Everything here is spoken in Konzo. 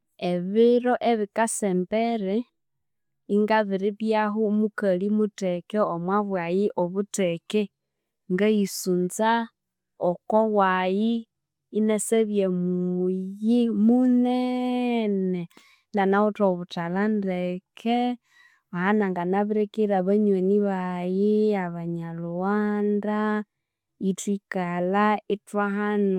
Ebiro ebikasa embere ingabiribyaho mukali mutheke omo bwayi obutheke, ngayisunza oko wayi inasyabya muyi muneene inganawithe obuthalha ndeke ahananganabirikira abanywani bayi, abanyalughanda, ithwikalha ithwahanulha